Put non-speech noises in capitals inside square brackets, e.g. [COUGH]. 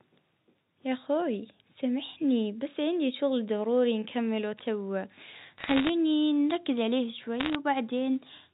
أسمعني يا خوي نبي نخدم على روحي توا، [HESITATION] لما نكمل [HESITATION] بسرعة نضل نحكوا [HESITATION] سامحني شوية، [HESITATION] راني